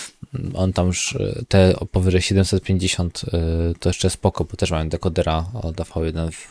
Mm, on tam już y, te powyżej 750 y, to jeszcze spoko, bo też mają dekodera od AV1